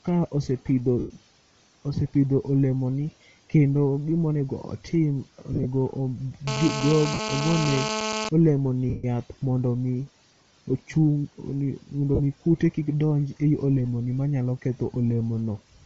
ka osepidho olemoni kendo gimonego otim, onego ogone olemoni yath mondo mi ochung'. Mondo mi kute kik donj ei olemoni manyaketho olemo no.